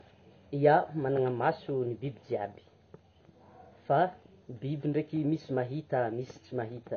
Ia! Manana maso ny biby jiaby, fa biby ndreky misy mahita, misy tsy mahita